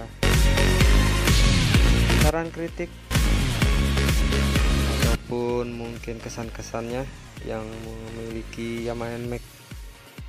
saran kritik ataupun mungkin kesan-kesannya yang memiliki Yamaha Nmax